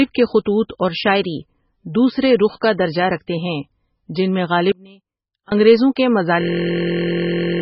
کے خطوط اور شاعری دوسرے رخ کا درجہ رکھتے ہیں جن میں غالب نے انگریزوں کے مظالم